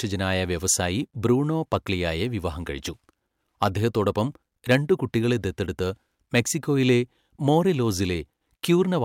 വംശജനായ വ്യവസായി ബ്രൂണോ പഗ്ലിയായെ വിവാഹം കഴിച്ചു, അദ്ദേഹത്തോടൊപ്പം രണ്ട് കുട്ടികളെ ദത്തെടുത്ത് മെക്സിക്കോയിലെ മോറെലോസിലെ